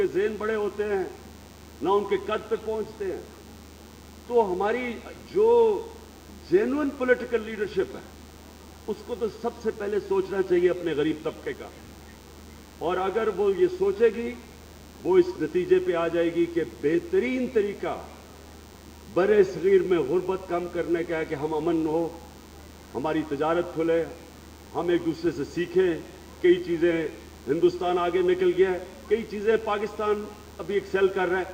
کے ذہن بڑے ہوتے ہیں نہ ان کے قد پہ پہنچتے ہیں تو ہماری جو جینون پولیٹیکل لیڈرشپ ہے اس کو تو سب سے پہلے سوچنا چاہیے اپنے غریب طبقے کا اور اگر وہ یہ سوچے گی وہ اس نتیجے پہ آ جائے گی کہ بہترین طریقہ برے صغیر میں غربت کم کرنے کا ہے کہ ہم امن ہو ہماری تجارت کھلے ہم ایک دوسرے سے سیکھیں کئی چیزیں ہندوستان آگے نکل گیا ہے کئی چیزیں پاکستان ابھی ایک سیل کر رہے